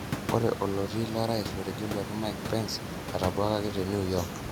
Ore oloti lorais otegelwaki Mike Pence etabwakaki te New York.